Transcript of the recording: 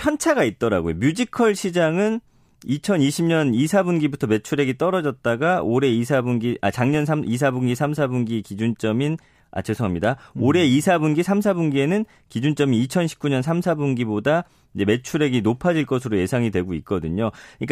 편차가 있더라고요. 뮤지컬 시장은 2020년 2, 4분기부터 매출액이 떨어졌다가 올해 2, 4분기 아 작년 3, 2, 4분기, 3, 4분기 기준점인 아 죄송합니다. 음. 올해 음. 2, 4분기, 3, 4분기에는 기준점이 2019년 3, 4분기보다 이제 매출액이 높아질 것으로 예상이 되고 있거든요.